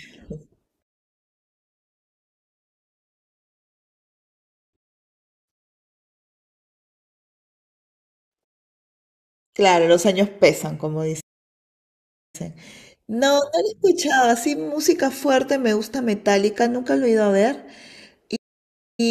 Claro, los años pesan, como dicen. No, no lo he escuchado. Así música fuerte, me gusta Metallica, nunca lo he ido a ver.